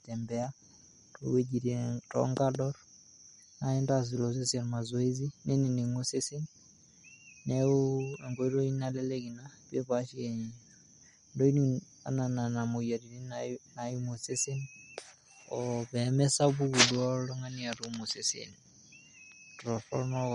aitembea wejitin too nkador naa intaas ilo sesen mazoezi neneneng'u osesen neaku enkoitoi nalelek ina peepaashie ntokitin enaa nena moyiarritin naimu osesen oo pemesapuku duoo oltungani atum osesen torrono